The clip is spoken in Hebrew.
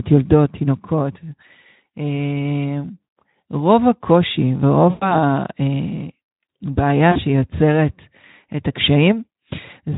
יולדות, תינוקות. אה, רוב הקושי ורוב הבעיה שיוצרת את הקשיים